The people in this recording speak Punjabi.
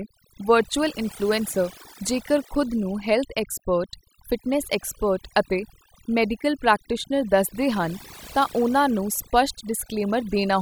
ਵਰਚੁਅਲ ਇਨਫਲੂਐਂਸਰ ਜੇਕਰ ਖੁਦ ਨੂੰ ਹੈਲਥ ਐਕਸਪਰਟ ਫਿਟਨੈੱਸ ਐਕਸਪਰਟ ਅਤੇ ਮੈਡੀਕਲ ਪ੍ਰੈਕਟੀਸ਼ਨਰ ਦੱਸਦੇ ਹਨ, ਤਾਂ ਉਨ੍ਹਾਂ ਨੂੰ ਸਪੱਸ਼ਟ ਡਿਸਕਲੇਮਰ ਦੇਣਾ